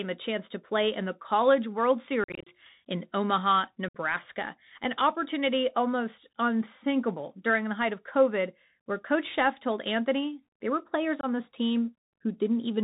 a chance to play in the College World Series in Omaha, Nebraska, an opportunity almost unthinkable during the height of COVID, where Coach Szefc told Anthony there were players on this team who didn't even